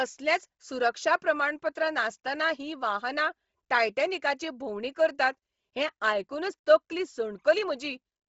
कसलेंच सुरक्षा प्रमाणपत्र नासतना हीं वाहनां टायटॅनिकाची भोंवडी करतात हें आयकूनच तकली सणकली म्हजी.